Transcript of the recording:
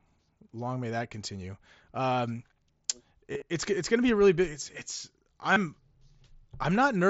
long may that continue. Um, it, it's it's going to be a really big. It's it's I'm I'm not